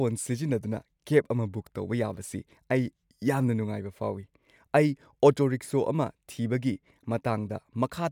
Phone ꯁꯤꯖꯤꯟꯅꯗꯨꯅ cab ꯑꯃ book ꯇꯧꯕ ꯌꯥꯕꯁꯤ ꯑꯩ ꯌꯥꯝꯅ ꯅꯨꯡꯉꯥꯏꯕ ꯐꯥꯎꯏ꯫ ꯑꯩ ꯑꯣꯇꯣ-ꯔꯤꯛꯁꯣ ꯑꯃ ꯊꯤꯕꯒꯤ ꯃꯇꯥꯡꯗ ꯃꯈꯥ